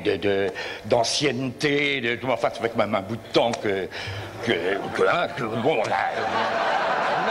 de, d'ancienneté, de, tout. enfin, ça fait quand même un bout de temps que. que, que, hein, que bon, là.